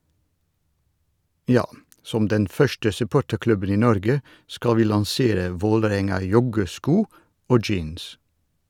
- Ja, som den første supporterklubben i Norge skal vi lansere Vålerenga-joggesko og - jeans.